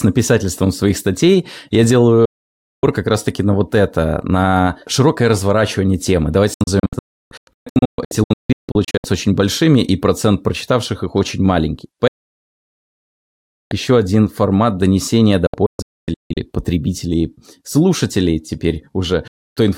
написательством своих статей, я делаю как раз-таки на вот это, на широкое разворачивание темы, давайте назовем это так. Поэтому эти лонгриды получаются очень большими, и процент прочитавших их очень маленький. еще один формат донесения до пользователей или потребителей, слушателей теперь уже той